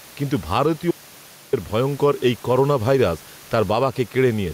কিন্ত ভারতীয় ভংয়কর এই করোনাভাইরাস তার বাবাকে কেড়ে